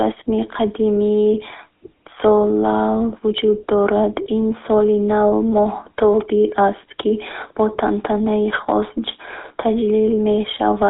расми қадимии Тсоллал вуҷуд дорад. Ин Соли нави моҳтобӣ аст, ки бо тантанаҳои хос таҷлил мешавад.